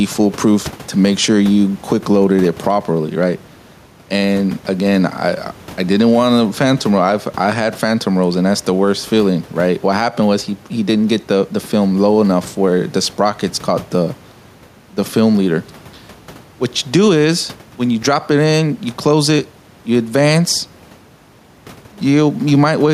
foolproof to make sure you quick loaded it properly, right? And again, I I didn't want a phantom roll. I've I had phantom rolls, and that's the worst feeling, right? What happened was he he didn't get the the film low enough where the sprockets caught the the film leader. What you do is when you drop it in, you close it, you advance, you you might